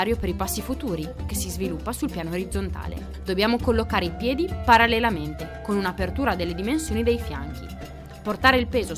per i passi futuri, che si sviluppa sul piano orizzontale. Dobbiamo collocare i piedi parallelamente, con un'apertura delle dimensioni dei fianchi. Portare il peso